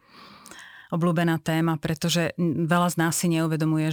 obľúbená téma, pretože veľa z nás si neuvedomuje, že